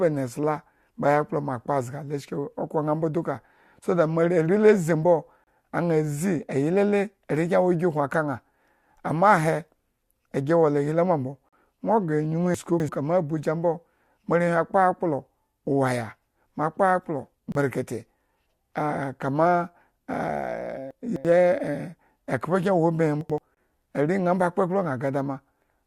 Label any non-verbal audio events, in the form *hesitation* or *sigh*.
ba enesla ba moa ayakplo ba moa kpo azga lo shki okhroyan mbo dukua chuku da moare are la zi ambo ana zi anyin lele arekyen awo egikun aka na ama ahe gi wula ohi lo ma mbo moarewh akpo akplo waya ma kpo akplo berkece kama ah kama ah kama *hesitation* ekhpo kyen awo ubmihi mbo areyambo akpo ekpol bma kadama